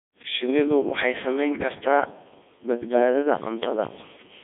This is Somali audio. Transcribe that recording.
Shinnidu waxay saamayn kartaa badbaadada cuntada.